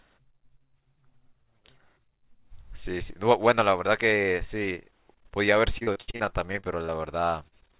Sí, sí. Bu- Bueno, la verdad que sí. Podía haber sido China también, pero la verdad,